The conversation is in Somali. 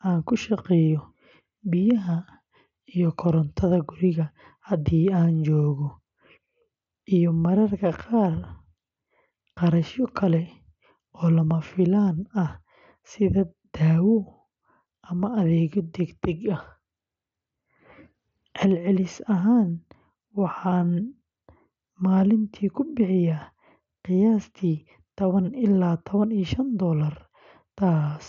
aan ku shaqeeyo, biyaha iyo korontada guriga haddii aan joogo, iyo mararka qaar kharashyo kale oo lama filaan ah sida dawo ama adeegyo degdeg ah. Celcelis ahaan, waxaan maalintii ku bixiyaa qiyaastii tawan ilaa tawan iyo shaan doolar, taas